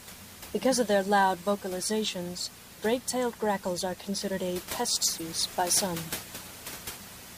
Because of their loud vocalizations, great-tailed grackles are considered a pest species by some.